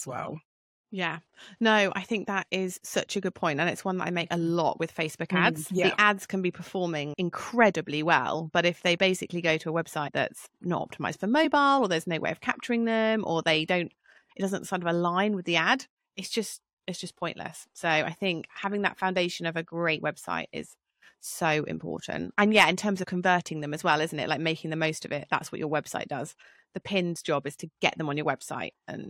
well. Yeah. No, I think that is such a good point, And it's one that I make a mm. lot with Facebook mm, ads. Mm, yeah. The ads can be performing incredibly well, but if they basically go to a website that's not optimized for mobile or there's no way of capturing them or they don't, it doesn't sort of align with the ad, it's just, it's just pointless. So I think having that foundation of a great website is so important. And yeah, in terms converting them as well, isn't it? Like making the most of it. That's what your website does. The pins job is to get them on your website and